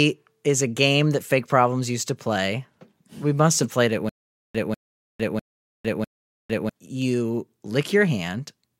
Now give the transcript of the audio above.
is a game that Fake Problems used to play. We must have played it when you lick your hand